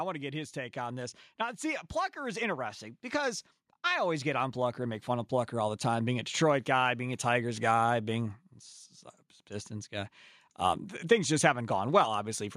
want to get his take on this. Now, see, Plucker is interesting because I always get on Plucker and make fun of Plucker all the time, being a Detroit guy, being a Tigers guy, being Pistons Pistons guy. Um, th- things just haven't gone well, obviously, for